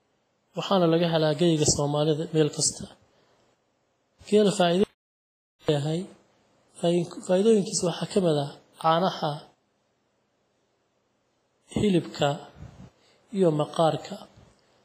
waxaana laga helaa geyiga somalida meelkasta. Geela faidooyin leyahay, faidoyinkiisa waxaa kamid ah caanaha, hilibka iyo maqaarka.